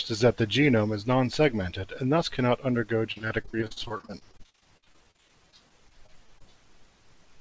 is that the genome is non-segmented and thus cannot undergo genetic reassortment.